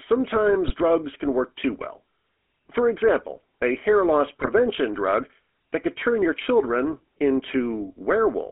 sometimes drugs can work too well. For example, a hair loss prevention drug that could turn your children into werewolves